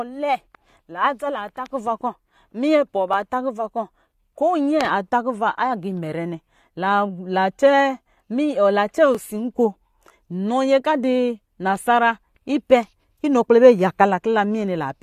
lɛɛ adza la ba ta kuva kɔ munyɛ apɔ ba ta kuva kɔ konyɛ ata kuva aga imɛrɛ nɛ lɛ la cɛ osi nko nyɛ kɔ adu nasara ipɛ kɔ inɔ kpɛlɛ bɛ yaka la kɔ la pɛ